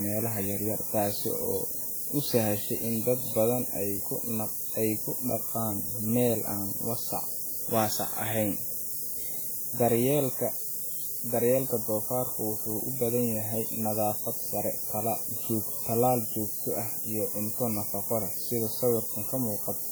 meelaha yar yar, taas oo u sahasha in dad badan ay ku dhaqaan meelo aan waasac ahayn. Daryeelka doofaarka wuxuu u baahan yahay nadaafad sare, talaal joogto ah, iyo cunto nafaqo leh. Sida sawirka ka muuqata,